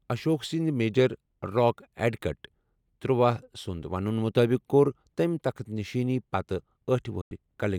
اشوک سٕنٛد major rock edict ترٗوہَ سنٛد وننہٕ مطٲبق کوٚر تٔمۍ تخت نشینی پتہٕ آٹھہٕ وُہٕر کلنگا